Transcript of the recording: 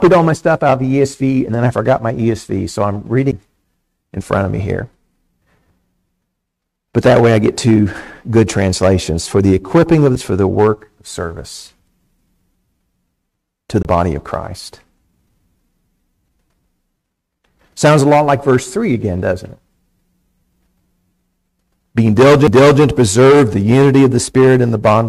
all my stuff out of the ESV and then I forgot my ESV, so I'm reading in front of me here. But that way I get two good translations for the equipping of for the work of service to the body of Christ. Sounds a lot like verse 3 again, doesn't it? Being diligent to preserve the unity of the Spirit and the bond